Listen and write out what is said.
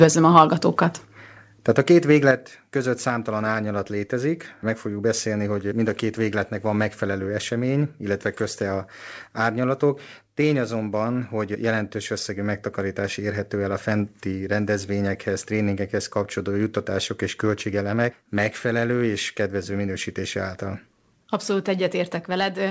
üdvözlöm a hallgatókat! Tehát a két véglet között számtalan árnyalat létezik, meg fogjuk beszélni, hogy mind a két végletnek van megfelelő esemény, illetve közte a árnyalatok. Tény azonban, hogy jelentős összegű megtakarítás érhető el a fenti rendezvényekhez, tréningekhez kapcsolódó juttatások és költségelemek megfelelő és kedvező minősítése által. Abszolút egyetértek veled.